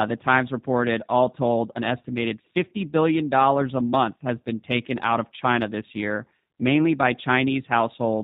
the Times reported, all told, an estimated $50 billion a month has been taken out of China this year, mainly by Chinese households